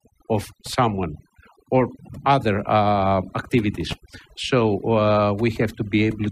of someone or other uh, activities. So uh, we have to be able